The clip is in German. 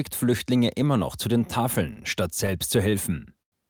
schickt Flüchtlinge immer noch zu den Tafeln, statt selbst zu helfen.